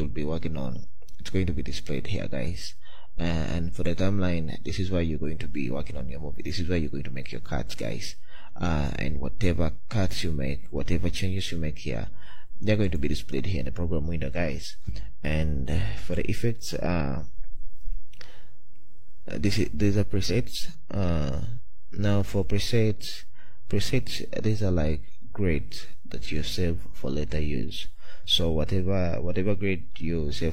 be working on it's going to be displayed here guys uh, and for the timeline this is where you're going to be working on your movie this is where you're going to make your cuts guys uh, and whatever cuts you make whatever changes you make here they're going to be displayed here in the program window guys and uh, for the effects uh, uh, this is these are presets uh, now for presets presets these are like grades that you save for later use so whatever whatever grade you save